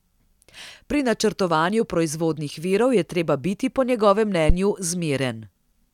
Pri načrtovanju proizvodnih virov je treba biti po njegovem mnenju zmeren.